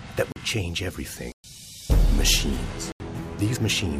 that would change everything. Machines. These machines